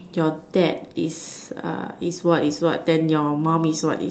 your dad is uh is what is what then your mum is what is